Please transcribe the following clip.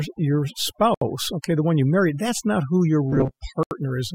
your spouse, okay, the one you married, that's not who your real partner is